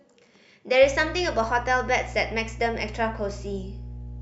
there's something about hotel beds that makes them extra cosy